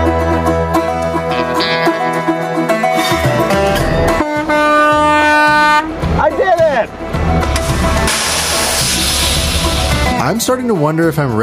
I did it! I'm starting to wonder if I'm